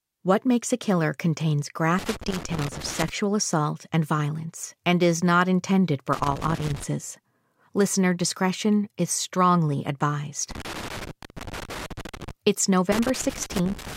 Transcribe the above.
What Makes a Killer contains graphic details of sexual assault and violence and is not intended for all audiences. Listener discretion is strongly advised. It's November 16,